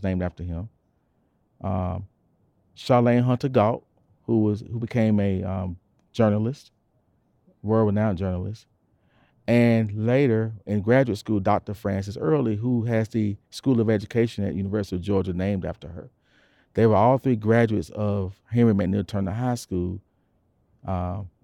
named after him. Um, Charlayne Hunter Gault, who was who became a um, journalist, world-renowned journalist, and later in graduate school, Dr. Frances Early, who has the School of Education at University of Georgia named after her. They were all three graduates of Henry McNeal Turner High School uh,